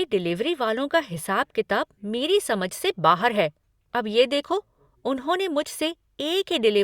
Delivery वालों का हिसाब किताब मेरी समझ से बाहर है। अब ये देखो, उन्होंने मुझसे एक ही डिलीवरी